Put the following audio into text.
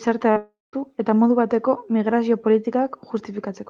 gizartea eta modu bateko migrazio politikak justifikatzeko.